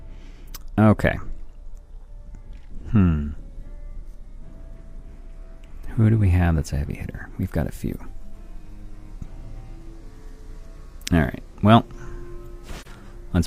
Okay. Hmm. Who do we have that's a heavy hitter? We've got a few. All right. Well, let's